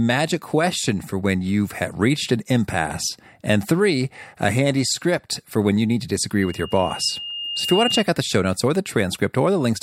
magic question for when you've reached an impasse, and three, a handy script for when you need to disagree with your boss. So if you want to check out the show notes or the transcript or the links